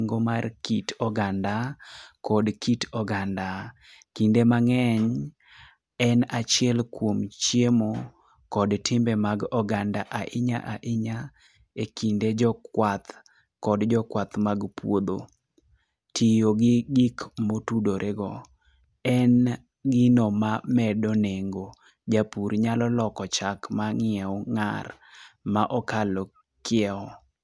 nengo mar kit oganda kod kit oganda. Kinde mang'eny, en achiel kuom chiemo kod timbe mag oganda ahinya ahinya, ekinde jokwath kod jokwath mag puodho. Tiyo gi gik motudore go. En gino mamedo nengo. Japur nyalo loko chak mang'iew ng'ar ma okalo kiewo.